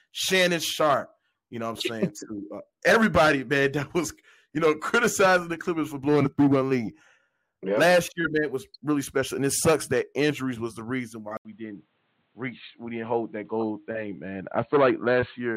Shannon Sharpe, you know what I'm saying, to uh, everybody, man, that was, you know, criticizing the Clippers for blowing the 3-1 lead. Last year, man, was really special, and it sucks that injuries was the reason why we didn't reach, we didn't hold that gold thing, man. I feel like last year